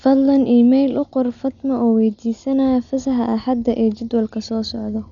fadlan iimayl u qor fatma adoo waydiisanaya fasaxa axada ee jadwalka soo socda